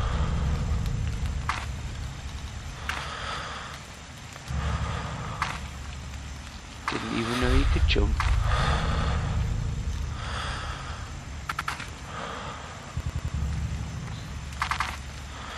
jump.